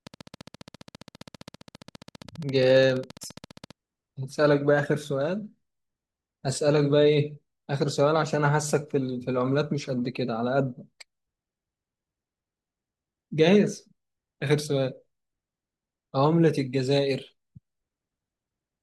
جاب هسألك بقى آخر سؤال أسألك بقى إيه آخر سؤال عشان أحسك في ال- في العملات مش قد كده على قد جاهز آخر سؤال عملة الجزائر